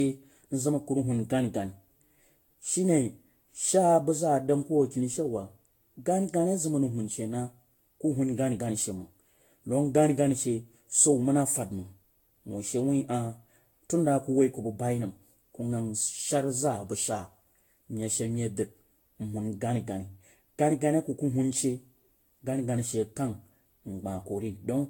hse ki zim a ku rag hun ganigani sji ne shiwa bag zaa dang ku kinishewa ganigania zina a rag hunshe nal ku hun gonisani she mang dong dong gani ganishe swo wu mən hah fad mang wunshe wuin ah tunda aku woi ku bəg boi nam ah ku gans shar za bəg sha, nye dagn hun ganigani ganigani a ku hunshe ganigani she keng ngah kori jiri aku rəg dong